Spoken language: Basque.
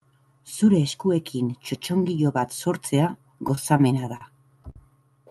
Zure eskuekin txotxongilo bat sortzea gozamena da.